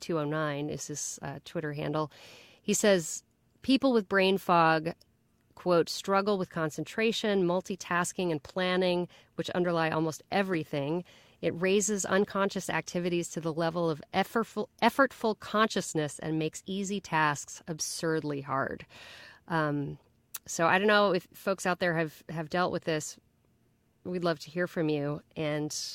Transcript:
209 is his uh, Twitter handle. He says people with brain fog quote, struggle with concentration, multitasking, and planning, which underlie almost everything. It raises unconscious activities to the level of effortful, effortful consciousness and makes easy tasks absurdly hard. Um, so I don't know if folks out there have, have dealt with this. We'd love to hear from you and